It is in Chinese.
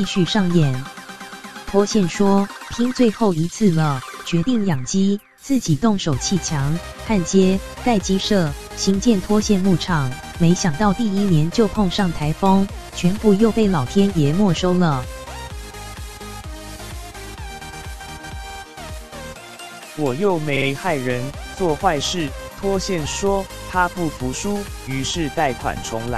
续上演。脱线说拼最后一次了，决定养鸡，自己动手砌墙、焊接、盖鸡舍，新建脱线牧场。没想到第一年就碰上台风，全部又被老天爷没收了。我又没害人，做坏事。脱线说：“他不服输，于是贷款重